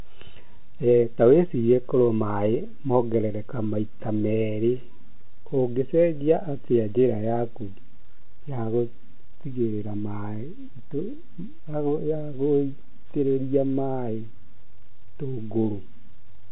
Ta wĩcirie korwo maaĩ mongerereka maita meerĩ, ũngĩcenjia atĩa njĩra yaku ya gũtigĩrĩra ma gũitĩrĩria maaĩ itũngũrũ.